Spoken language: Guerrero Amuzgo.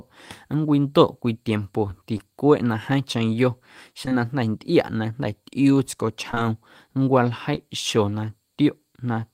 nncwindoꞌ cwii tiempo ticweeꞌ na jeeⁿcheⁿ yo xeⁿ na jnda̱ ntꞌiaꞌ na jnda̱ tꞌiuu tscochjoom nncwaljeiꞌ xo na tioꞌ na